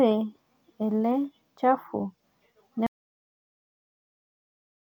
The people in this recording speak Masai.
ENLE CHAFU